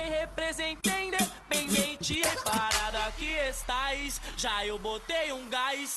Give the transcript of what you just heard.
representei, independente. Parada que estás, já eu botei um gás.